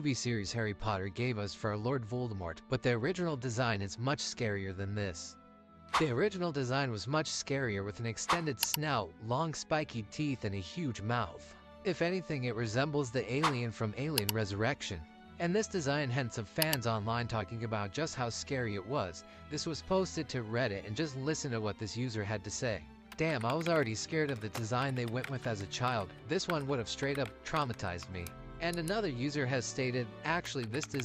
series Harry Potter gave us for Lord Voldemort, but the original design is much scarier than this. The original design was much scarier with an extended snout, long spiky teeth, and a huge mouth. If anything, it resembles the alien from Alien Resurrection. And this design had some fans online talking about just how scary it was. This was posted to Reddit and just listen to what this user had to say. Damn, I was already scared of the design they went with as a child. This one would have straight up traumatized me. And another user has stated, actually this